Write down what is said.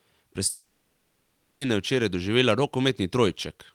Prestolnica doline je včeraj doživela rokometni trojček.